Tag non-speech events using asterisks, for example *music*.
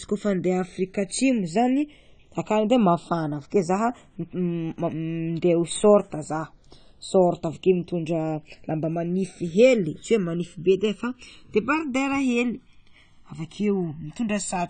kôfa ande Afrika Atsimo zany, akagny edy e mafana avakeo zah *hesitation* minday o sôrta zah sôrta avekeo mitondra lamba manify hely tsy hoe manify be edy e fa debardera hely avakeo mitondra